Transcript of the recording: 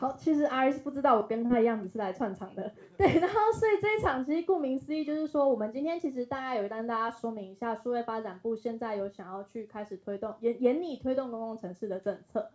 好，其实阿瑞是不知道我跟他一样子是来串场的。对，然后所以这一场其实顾名思义就是说，我们今天其实大概有一单大家说明一下数位发展部现在有想要去开始推动，严严厉推动公共城市的政策。